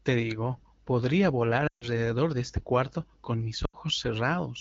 Te digo, podría volar alrededor de este cuarto con mis ojos cerrados!